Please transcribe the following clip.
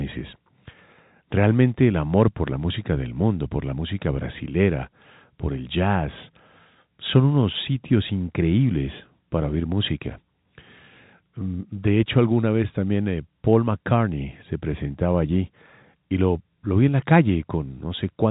japoneses. Realmente el amor por la música del mundo, por la música brasilera, por el jazz, son unos sitios increíbles para oír música. Mm, de hecho, alguna vez también eh, Paul McCartney se presentaba allí y lo, vi en la calle con no sé